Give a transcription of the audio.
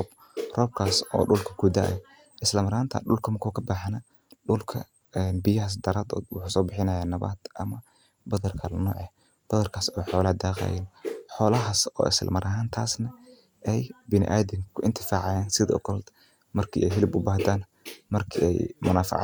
coos ayaa dulka kasoo baxaa cooskaas xolaha ayaa cunaan kadib waxaa laga helaa hilib iyo caana waa lagataa maqarkiisa ayaa faida